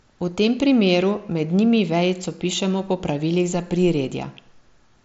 V tem primeru med njimi vejico pišemo po pravilih za priredja.